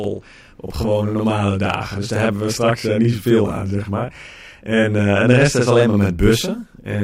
vol op gewone normale dagen. Dus daar hebben we straks eh, niet zoveel aan, zeg maar. En, en de rest is alleen maar met bussen. En,